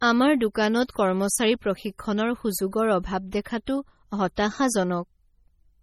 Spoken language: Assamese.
আমাৰ দোকানত কৰ্মচাৰী প্ৰশিক্ষণৰ সুযোগৰ অভাৱ দেখাটো হতাশাজনক।